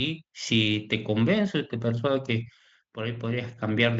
y si te convenzo y te persuado que por ahí podrías cambiar